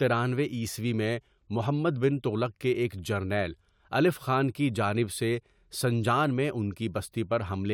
ترانوے عیسوی میں محمد بن تغلق کے ایک جرنیل الف خان کی جانب سے سنجان میں ان کی بستی پر حملے